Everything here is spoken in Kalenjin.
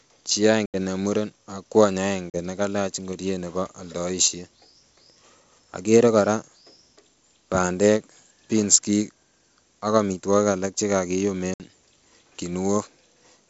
chii agenge ne muren ak kwony agenge nekalach ngoriet nebo oldoisiet. Okere kora bandek, peanskik ak amitwogik alak chekakiyum kinuok